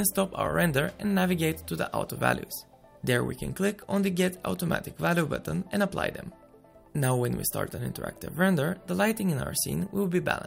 stop our render and navigate to the auto values. There we can click on the get automatic value button and apply them. Now when we start an interactive render, the lighting in our scene will be balanced.